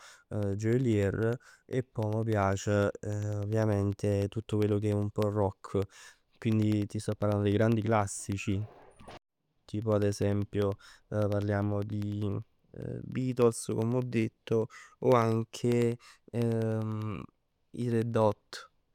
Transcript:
Geolier e pò m' piac ovviamente tutto quello che è un pò rock. Quindi ti sto parlando dei grandi classici. Quindi ad esempio parliamo dei Beatles, come ho detto, o anche i Red Hot.